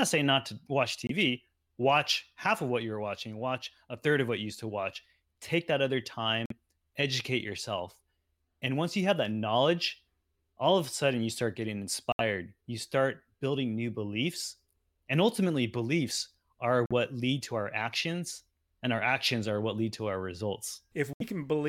not saying not to watch TV, watch half of what you're watching, watch a third of what you used to watch, take that other time, educate yourself. And once you have that knowledge, all of a sudden you start getting inspired. You start building new beliefs. And ultimately, beliefs are what lead to our actions and our actions are what lead to our results. If we can believe